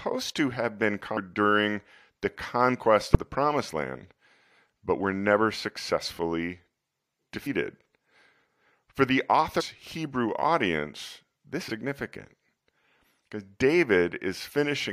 to have been conquered during the conquest of the Promised Land, but were never successfully defeated. For the author's Hebrew audience, this significant because David is finishing